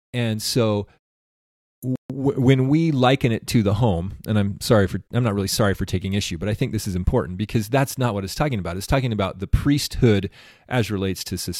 And so when we liken it to the home, and I'm sorry for, I'm not really sorry for taking issue, but I think this is important because that's not what it's talking about. It's talking about the priesthood as relates to